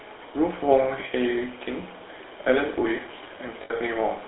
Ruth Wong Hie King Alan Oei and Stephanie Wong